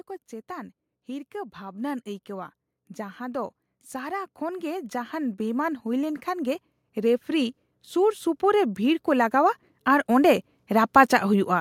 ᱠᱚ ᱪᱮᱛᱟᱱ ᱦᱤᱨᱠᱟᱹ ᱵᱷᱟᱵᱱᱟᱧ ᱟᱹᱭᱠᱟᱹᱣᱟ ᱡᱟᱦᱟᱸ ᱫᱚ ᱥᱟᱨᱟ ᱠᱷᱚᱱᱜᱮ ᱡᱟᱦᱟᱱ ᱵᱮᱢᱟᱱ ᱦᱩᱭ ᱞᱮᱱᱠᱷᱟᱱ ᱜᱮ ᱨᱮᱯᱷᱨᱤ ᱥᱩᱨᱼᱥᱩᱯᱩᱨ ᱨᱮ ᱵᱷᱤᱲ ᱠᱚ ᱞᱟᱜᱟᱣᱟ ᱟᱨ ᱚᱸᱰᱮ ᱨᱟᱯᱟᱪᱟᱜ ᱦᱩᱭᱩᱜᱼᱟ